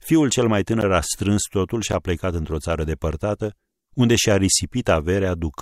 fiul cel mai tânăr a strâns totul și a plecat într-o țară depărtată, unde și-a risipit averea ducând